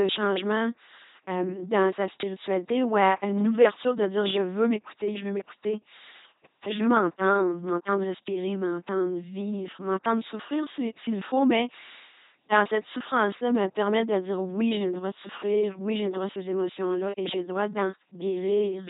changement euh, dans sa spiritualité ou à, une ouverture de dire je veux m'écouter, je veux m'écouter, je veux m'entendre, m'entendre respirer, m'entendre vivre, m'entendre souffrir s'il faut, mais dans cette souffrance-là, me permettre de dire oui, j'ai le droit de souffrir, oui, j'ai le droit à ces émotions-là et j'ai le droit d'en guérir,